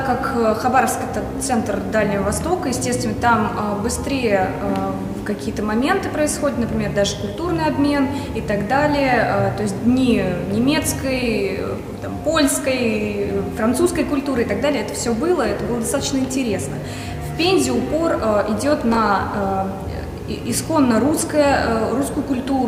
как э, Хабаровск это центр Дальнего Востока, естественно, там а, быстрее а, какие-то моменты происходят, например, даже культурный обмен и так далее, то есть дни немецкой, там, польской, французской культуры и так далее, это все было, это было достаточно интересно. В Пензе упор идет на исконно русская э, русскую культуру.